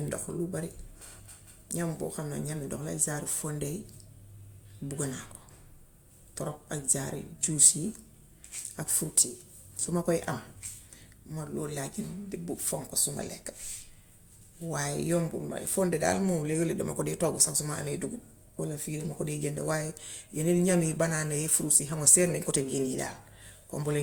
Ndox lu bari, ñam boo xam ne ñam la comme ay genre u fonde bugg naa ko torob ak genre u juice yi ak fruit yi. Su ma kooy am, ma lool laa de ci fonk suma lekka waaye yombut ma. Fonde daal moom leeg-leeg dama ko de toggu sax su ma amee dugub walla fii dam ko dee jënd waaye yeneen ñam yi, banaana yeek fruit yi xam nga seer na kote bii nii daal comme bu leen